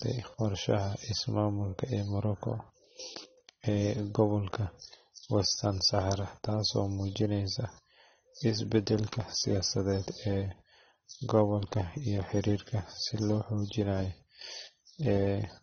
ismamulka qorshaha Morocco,